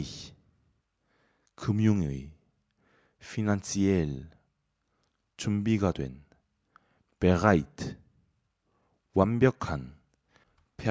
금융의 financiel 준비가 된 bereit, 완벽한,